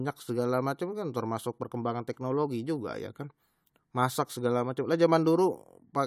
minyak segala macam kan termasuk perkembangan teknologi juga ya kan. Masak segala macam lah zaman dulu pak